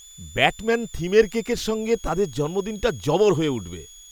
Batman থিমের কেকের সঙ্গে তাদের জন্মদিনটা জবর হয়ে উঠবে!